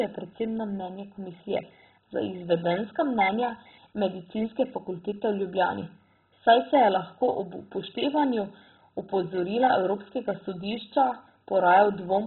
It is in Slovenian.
je predvsem na mnenje komisije za izvedenska mnenja medicinske fakultete v Ljubljani, saj se lahko ob upoštevanju opozorila evropskega sodišča poraja dvom